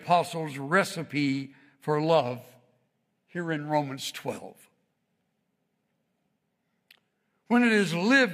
apostle's recipe for love here in Romans 12. When it is lived